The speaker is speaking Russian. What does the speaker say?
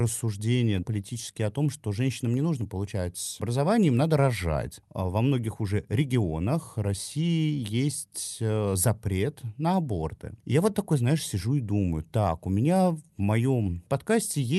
рассуждения политические о том, что женщинам не нужно получать образование, им надо рожать. А во многих уже регионах России есть э, запрет на аборты. Я вот такой, знаешь, сижу и думаю, так, у меня в моем подкасте